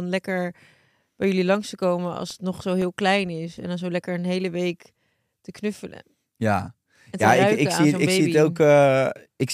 lekker bij jullie langs te komen als het nog zo heel klein is. En dan zo lekker een hele week te knuffelen. Ja, ja ik, ik, zie het, ik, zie het, ook, eh, ik